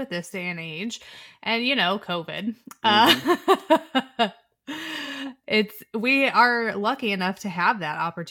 with this day and age, and, you know, COVID. Uh, mm-hmm. Uh, it's, we are lucky enough to have that